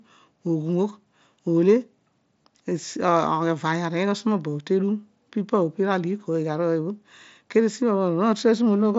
ugumugh ohe oveet asi gho asamabebl udam pe pabho p iral iskooy gha rooy obh roo gh keekesa urizigh, kedi esibhabhaemaay naer aar olo